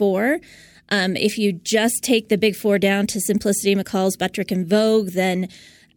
four. Um, if you just take the big four down to Simplicity, McCall's, Butterick, and Vogue, then